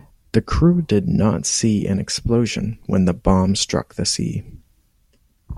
The crew did not see an explosion when the bomb struck the sea.